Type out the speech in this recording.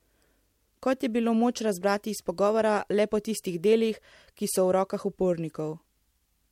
Kot je bilo moč razbrati iz pogovora, le po tistih delih, ki so v rokah upornikov.